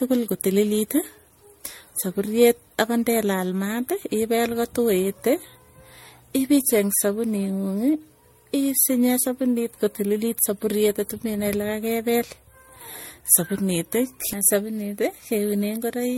tukul kotililiti, sapuriet akot ndelal maati ipel kotuit ipicheng sapunii nguung isinye sapunit kotililit sapuriet atimenae ile kakepel sapuniti keny sapuniti keunee ngoroik,